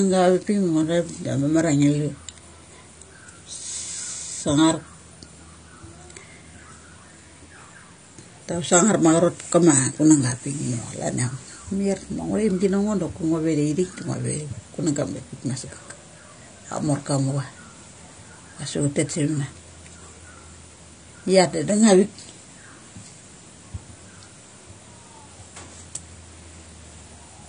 ga ava pik ma ngua thet da bes mamara ngi lu sangar, ta sangar ma cha rot ma kama chunang ga ava pik ma clan a mir ma angngu thaim gi na ngo da ngua ve thai thik doki ngua ve kunang ga ma saggrk amork a cha mu cha. Asik un det satham na. Ia da dung avik